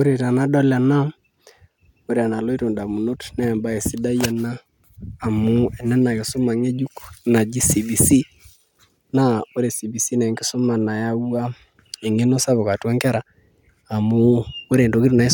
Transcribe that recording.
Ore tenadol ena ore enaloito indamunot naa embaye sidai ena amu enena kisuma ng'ejuk naji CBC naa ore CBC naa enkisuma nayaua eng'eno sapuk atua nkera amu ore ntokitin